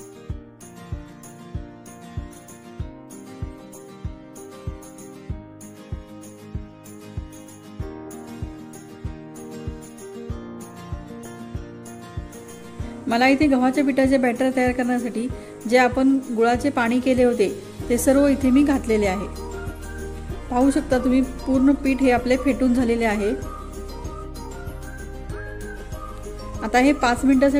मला इथे गव्हाच्या पिठाचे बॅटर तयार करण्यासाठी जे आपण गुळाचे पाणी केले होते ते सर्व इथे मी घातलेले आहे पाहू शकता तुम्ही पूर्ण पीठ हे आपले फेटून झालेले आहे आता हे पाच मिनटासाठी